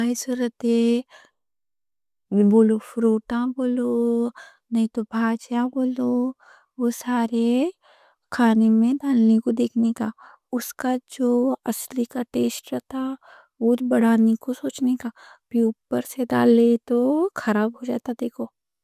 سو رہتے، بولو فروٹاں، نہیں تو بھاجیاں بولو، وہ سارے کھانے میں ڈالنے کو دیکھنے کا۔ اس کا جو اصلی ٹیسٹ رہتا، وہ بڑھانے کا سوچنے کا؛ پھر سے ڈالنے تو خراب ہو جاتا۔ دیکھو